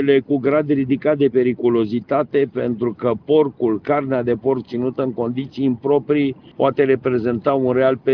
cu grad ridicat de periculozitate, pentru că porcul, carnea de porc ținută în condiții improprii, poate reprezenta un real pericol